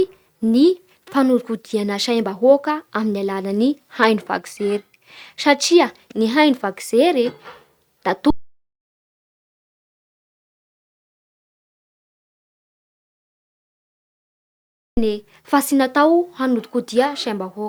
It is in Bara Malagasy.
ny fanodikondina nya saim-bahôka amin'ny alalan'ny haino vaky jery, satria ny haino vaky jery da firene fa tsy natao hanodikody saim-bahôka.